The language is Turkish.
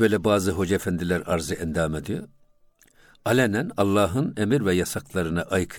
böyle bazı hoca efendiler arzı endam ediyor. Alenen Allah'ın emir ve yasaklarına aykırı